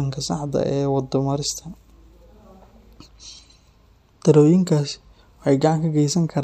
saxda ah ee waddo marista. Talooyinkaasi waxay gacan ka geysan